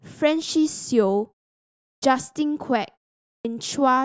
Francis Seow Justin Quek and Chua